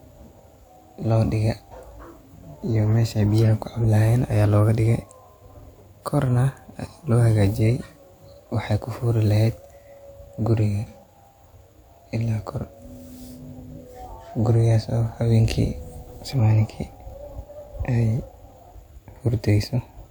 loo digee iyo mis ay biyaha kufulayan aya loga dige korna aya loga hagajiye una yahay gurii oo